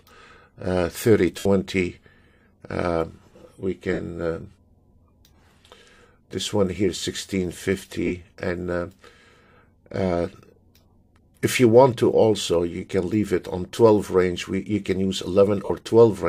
uh, 3020. Uh, um, we can, uh, this one here, 1650. And um, uh, if you want to also, you can leave it on 12 range. We, you can use 11 or 12